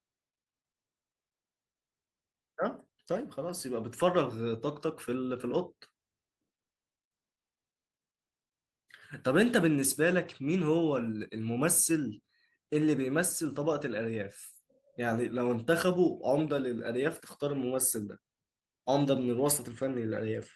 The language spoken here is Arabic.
اه طيب خلاص يبقى بتفرغ طاقتك في ال... في القط طب انت بالنسبة لك مين هو ال- الممثل اللي بيمثل طبقة الأرياف يعني لو انتخبوا عمدة للأرياف تختار الممثل ده عمدة من الوسط الفني للأرياف